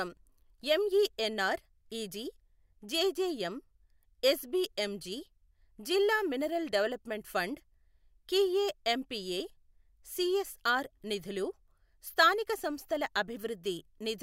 MNR EG, JJM, SBM G, జిల్లా mineral development fund , CAMPA, CSR నిధులు, స్థానిక సంస్థల అభివృద్ధి నిధుల